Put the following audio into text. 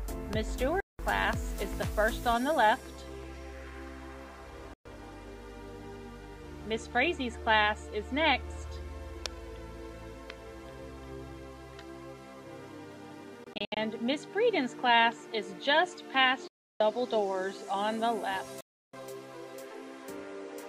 Ms. Stewart's class is the first on the left. Ms. Frazee's class is next. And Miss Breeden's class is just past double doors on the left.